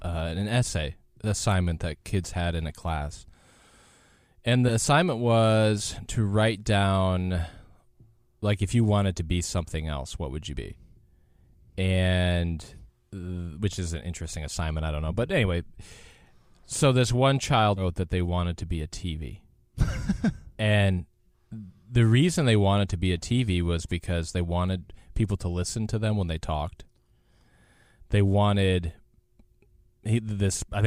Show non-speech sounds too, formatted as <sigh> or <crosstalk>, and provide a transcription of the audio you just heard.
uh, an essay assignment that kids had in a class, and the assignment was to write down like if you wanted to be something else, what would you be? And uh, which is an interesting assignment. I don't know, but anyway, so this one child wrote that they wanted to be a TV, <laughs> and the reason they wanted to be a TV was because they wanted people to listen to them when they talked. They wanted he, this I think